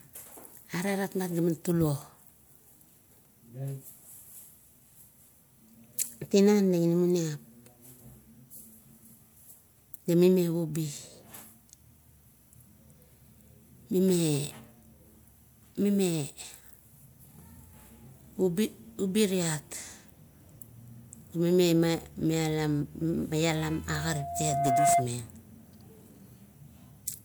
Are rapmat gaman tulo tinan la inamaniap la mime ubi, mime, mime ubi, ubi iat, ga mime malaram agarip iat ga dusmeng,